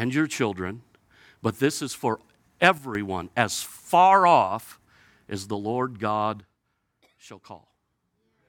and your children, but this is for everyone as far off as the Lord God shall call.